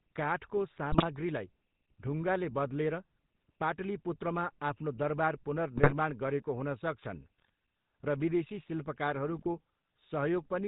काठको सामाग्रीलाई ढुङ्गाले बदलेर पाटलिपुत्रमा आफ्नो दरबार पुनर्निर्माण गरेको हुन सक्छन् र विदेशी शिल्पकारहरूको सहयोग पनि